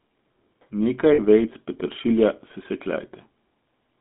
Nekaj vejic peteršilja sesekljajte.